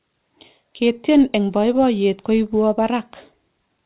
ketien eng poipoiyet koipwaa parak